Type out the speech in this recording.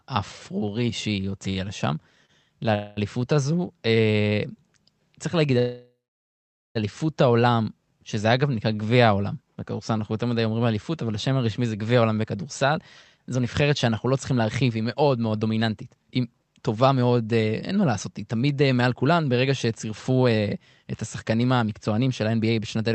האפרורי שהיא הוציאה לשם, לאליפות הזו. אה, צריך להגיד, אליפות העולם, שזה אגב נקרא גביע העולם בכדורסל, אנחנו יותר מדי אומרים אליפות, אבל השם הרשמי זה גביע העולם בכדורסל. זו נבחרת שאנחנו לא צריכים להרחיב, היא מאוד מאוד דומיננטית. היא טובה מאוד, אה, אין מה לעשות, היא תמיד אה, מעל כולן. ברגע שצירפו את השחקנים המקצוענים של ה-NBA בשנת